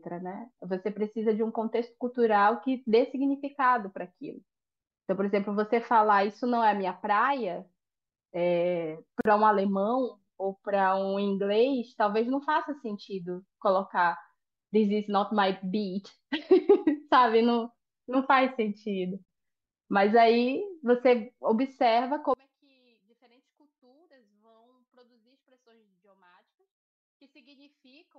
né? Você precisa de um contexto cultural que dê significado para aquilo. Então, por exemplo, você falar isso não é minha praia, para um alemão ou para um inglês, talvez não faça sentido colocar this is not my beat, sabe? Não, não faz sentido. Mas aí você observa como é que diferentes culturas vão produzir expressões idiomáticas que significam